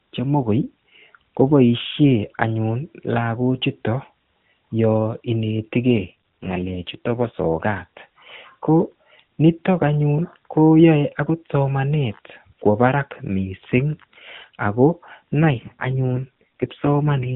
chemokoi koboishe anyun lakochuto yo inetikee ngalechuto po sokat ko nitok anyun ko yoei somanet kwo barak mising ako nai anyun kipsomaninik